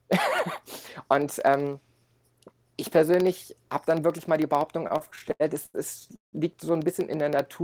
und ähm, ich persönlich habe dann wirklich mal die Behauptung aufgestellt, es, es liegt so ein bisschen in der Natur,